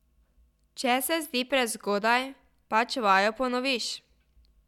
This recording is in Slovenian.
Če se zdi prezgodaj, pač vajo ponoviš.